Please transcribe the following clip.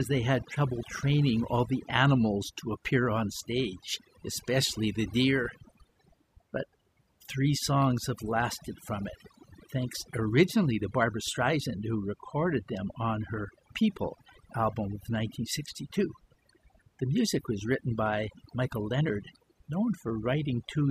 they had trouble training all the animals to appear on stage, especially the deer. But three songs have lasted from it, thanks originally to Barbra Streisand, who recorded them on her People album of 1962. The music was written by Michael Leonard, known for writing tunes